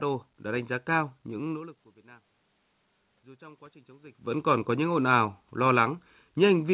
đã đánh giá cao những nỗ lực của Việt Nam. Dù trong quá trình chống dịch vẫn còn có những ồn ào, lo lắng, những hành